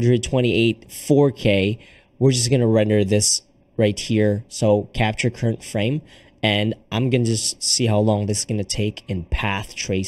128 4K. We're just going to render this right here. So capture current frame. And I'm going to just see how long this is going to take in path tracing.